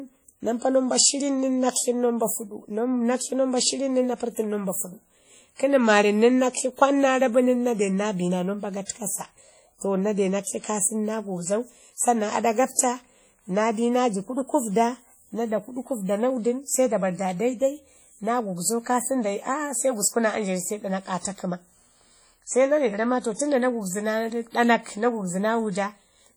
na mpa namba shirin nən naktlin namba fuɗu nan naktli namba shirin nən na pərrtən nambe fuɗu, kə nən maarin nən naktli namba kwan naa rreta nən naa bi naa namba gatkasa. To na de naktli kaasən nən naa gugzau. Sannan aɗa gapta nadi na ji kuɗukufda, na da kuɗkufda na wudən, se da bari da daidai. Na gugzau kaasəndai se gusku naa anzharu se ɗamak aa ta kəma. Se na ni na ramu matən da na gugzi naa ɗanale, na gugzi naa wada